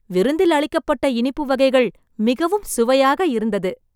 விருந்தில் அளிக்கப்பட்ட இனிப்பு வகைகள் மிகவும் சுவையாக இருந்தது